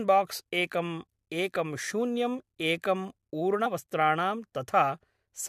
iron box एकम् एकं शून्यम् एकम् ऊर्णावस्त्राणां तथा